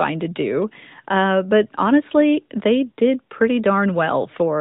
find to do. Uh, but honestly, they did pretty darn well for